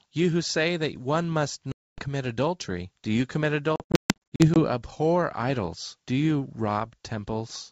You who say that one must commit adultery, do you commit adultery? You who abhor idols, do you rob temples?